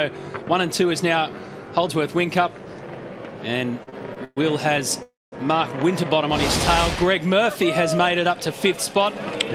one and two is now Holdsworth Whincup. And Will has Mark Winterbottom on his tail. Greg Murphy has made it up to fifth spot.